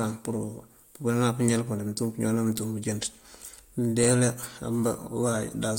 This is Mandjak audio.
pur pëëmpënan pëñal pun dí muntum. Ñawëna muntum mëënjënţ. Mëëndeela ambá uway kundáas